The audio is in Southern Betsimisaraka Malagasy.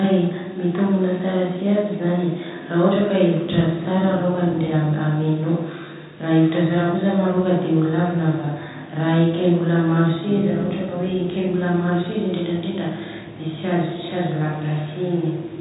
Ai mitombona tsara si aby zany. Ra ohatra ka hevitra tsara alôngany le amenô. Ra hevitra tsara koza marô ka de ho lavina va, ra eken'olona eken'olona maro si izy indrindrindra de tsy azo lavina si Igny.